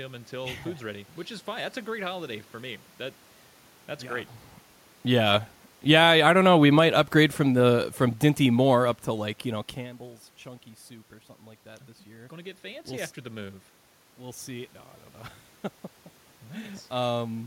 until food's ready, which is fine. That's a great holiday for me. That That's yeah. great. Yeah. Yeah, I don't know. We might upgrade from the from Dinty Moore up to like you know Campbell's Chunky Soup or something like that oh, this year. Going to get fancy we'll after s- the move. We'll see. No, I don't know. Nice. Um,